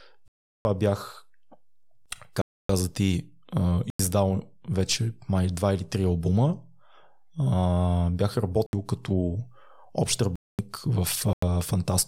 това бях, както каза ти, а, издал вече май два или три албума. А, бях работил като общ работник в а, Фантастиков